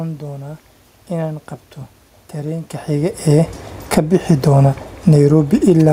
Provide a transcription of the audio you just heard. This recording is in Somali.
doonaa inaan qabto tareenka xiga ee ka bixi doona Nairobi ilaa